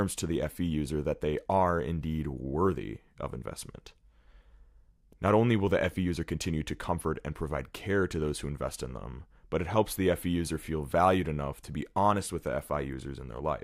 to the FE user that they are indeed worthy of investment. Not only will the FE user continue to comfort and provide care to those who invest in them, but it helps the FE user feel valued enough to be honest with the FI users in their life.